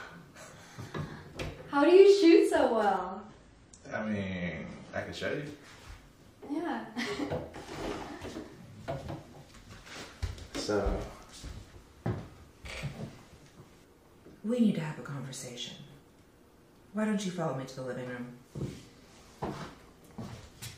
How do you shoot so well? I mean, I can show you. Yeah. so. We need to have a conversation. Why don't you follow me to the living room?